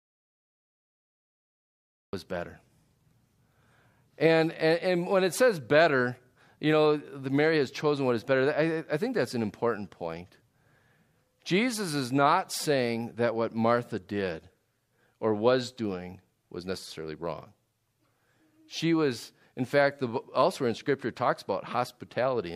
chose, was better. And, and, and when it says better, you know, the Mary has chosen what is better, I, I think that's an important point. Jesus is not saying that what Martha did or was doing was necessarily wrong. She was, in fact, the, elsewhere in Scripture talks about hospitality